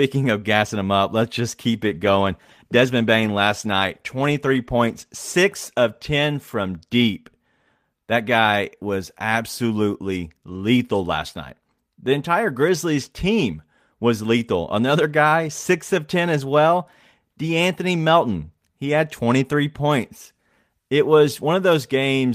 speaking of gassing him up, let's just keep it going. Desmond Bane last night, 23 points, 6 of 10 from deep. That guy was absolutely lethal last night. The entire Grizzlies team was lethal. Another guy, 6 of 10 as well, De'Anthony Melton. He had 23 points. It was one of those games